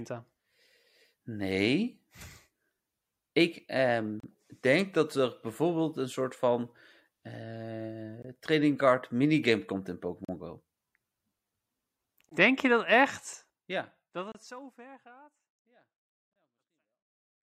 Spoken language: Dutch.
printen? Nee. Ik, um, denk dat er bijvoorbeeld een soort van uh, trading card minigame komt in Pokémon Go. Denk je dat echt? Ja. Dat het zo ver gaat? Ja, Ja, misschien wel. Nou,